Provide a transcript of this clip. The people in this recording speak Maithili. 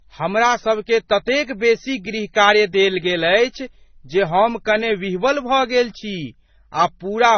हमरासभकेँ ततेक बेसी गृहकार्य देल गेल अछि जे हम कने विह्वल भऽ गेल छी आ पूरा